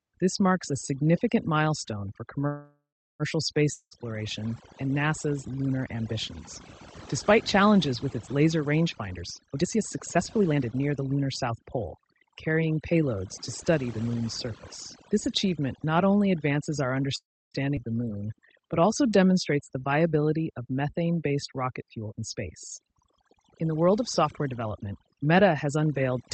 this marks a significant milestone for commercial space exploration and NASA's lunar ambitions. Despite challenges with its laser rangefinders, Odysseus successfully landed near the lunar South Pole, carrying payloads to study the moon's surface. This achievement not only advances our understanding the moon, but also demonstrates the viability of methane-based rocket fuel in space. In the world of software development, Meta has unveiled